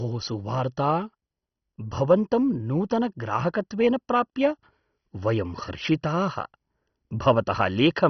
अहो सुवार्ता! भवन्तं नूतनग्राहकत्वेन प्राप्य वयं हर्षिताः। भवतः लेखं